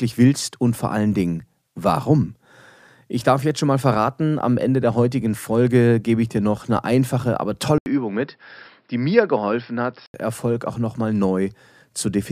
wirklich willst und vor allen Dingen warum? Ich darf jetzt schon mal verraten, am Ende der heutigen Folge gebe ich dir noch eine einfache, aber tolle Übung mit, die mir geholfen hat, Erfolg auch nochmal neu zu